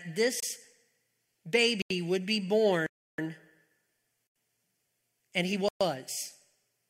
this baby would be born, and he was.